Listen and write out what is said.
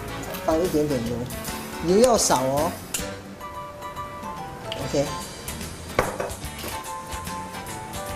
放一点点油，油要少哦。OK，